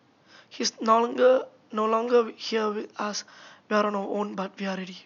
he is no longer no longer here with us we are on our own but we are ready